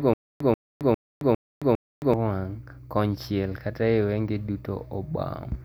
wang' kon chiel kata e wenge duto obam.